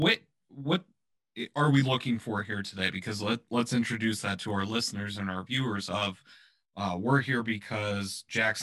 what what are we looking for here today because let, let's introduce that to our listeners and our viewers of uh, we're here because jax